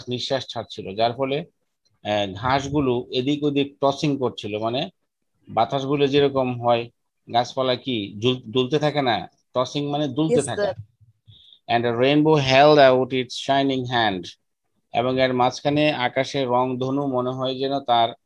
নিঃশ্বাস ছাড়ছিল যার ফলে ঘাসগুলো এদিক ওদিক টসিং করছিল মানে বাতাসগুলো যেরকম হয় গাছপালা কি দুলতে থাকে না টসিং মানে দুলতে থাকে and a rainbow held out its shining hand এবং এর মাঝখানে আকাশের ধনু মনে হয় যেন তার